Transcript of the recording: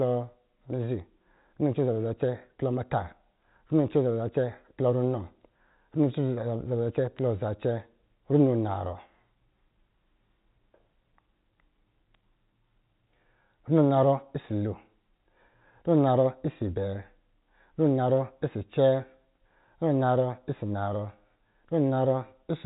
plɔ mizi, runo ncɛɛ ɔsɔ̄ zabɛ zacɛ plɔ muta, runo ncɛɛ ɔsɔ̄ zabɛ zacɛ plɔ ranɔ, runo ncɛɛ ɔsɔ̄ zabɛ zacɛ plɔ zacɛɛ, runo narɔ, runo narɔ ɔsɔ̄ lo, runo narɔ ɔsɔ̄ abɛɛ, runo narɔ ɔsɔ̄ acɛɛ, runo narɔ ɔsɔ̄ narɔ, runo narɔ ɔsɔ̄